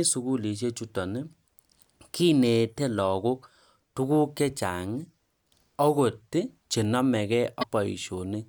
sukulishek chuton nii kinete lokok tukuk chechangi okot chenomegee boishonik